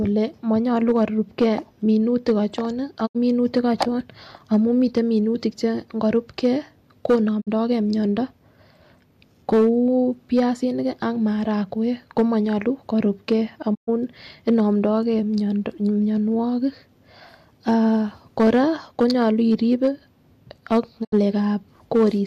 Ile monyolu korupkee minutik ochon Nii minutik ochon amun miten minutik che ikorupgee konomdogee miondo kou piasinik kii ak marawek komonyolu korubgee amun nii inomdogee mionwokik aah Koraa konyolu iribe ak ngalekab koristo